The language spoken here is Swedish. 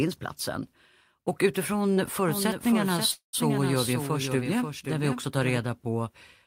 finns platsen. Och utifrån förutsättningarna så gör vi en förstudie där vi också tar reda på